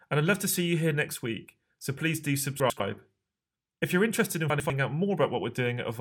And I'd love to see you here next week, so please do subscribe. If you're interested in finding out more about what we're doing at